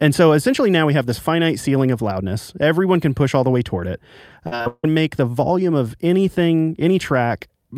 And so essentially now we have this finite ceiling of loudness. Everyone can push all the way toward it. Uh, we can make the volume of anything, any track,